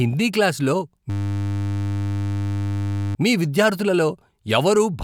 హిందీ క్లాస్లో మీ విద్యార్థులలో ఎవరూ